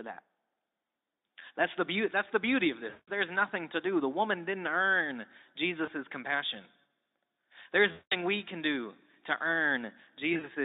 that. That's the, be- that's the beauty of this there's nothing to do. The woman didn't earn Jesus' compassion. There is nothing we can do to earn Jesus'